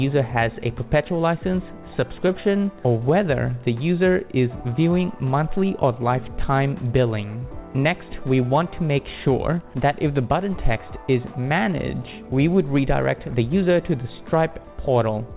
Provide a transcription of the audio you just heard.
user has a perpetual license, subscription, or whether the user is viewing monthly or lifetime billing. Next, we want to make sure that if the button text is manage, we would redirect the user to the Stripe portal